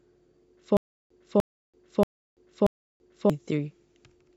four eighty three